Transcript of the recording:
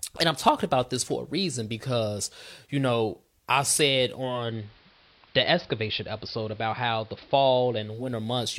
And I'm talking about this for a reason because, you know, I said on the excavation episode about how the fall and winter months